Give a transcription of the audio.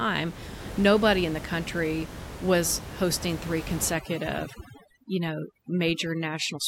time nobody in the country was hosting three consecutive you know major national